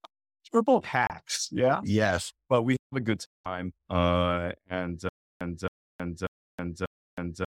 we're both hacks, yeah. Yes, but we a good time, uh, and fun.